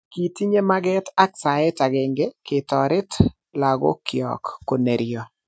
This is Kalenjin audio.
Kitinye maget ak saet agenge ketoret lagokyok koneryo.